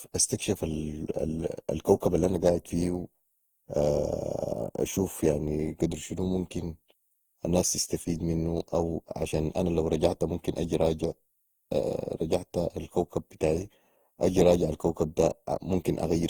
الكوكب الانا قاعد فيهو أشوف قدر شنو يعني الناس تستفيد منو او عشان ان لو رجعتا ممكن اجي راجع رحعتا الكوكب بتاعي احي راجع الكوكب ده ممكن اجي اغير